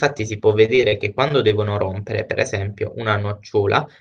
Infatti si può vedere che quando devono rompere, per esempio, una nocciola